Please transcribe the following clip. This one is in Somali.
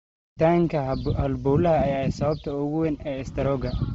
Xiritaanka halbowlahan ayaa ah sababta ugu weyn ee istaroogga.